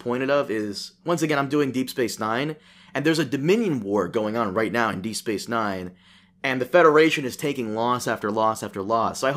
disappointed of is, once again, I'm doing Deep Space Nine, and there's a Dominion War going on right now in Deep Space Nine, and the Federation is taking loss after loss after loss. So I